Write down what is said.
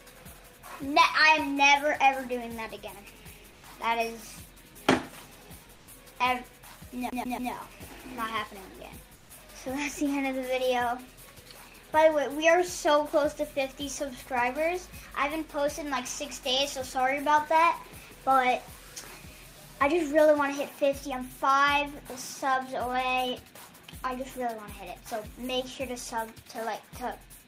Ne I am never ever doing that again. That is ever no, not happening again. So that's the end of the video. By the way, we are so close to 50 subscribers. I haven't posted in like six days, so sorry about that. But I just really want to hit 50. I'm five subs away. I just really want to hit it. So make sure to sub to like to